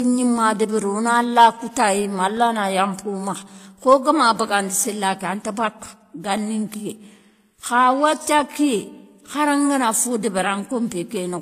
gnouma débéri, ona la kouta yime alla na yampomakha, khogama bagandi séla ké, anta baka gani nkiyé. Kha wathia kiyé khara ngana fo débéri an nkompé ké nokho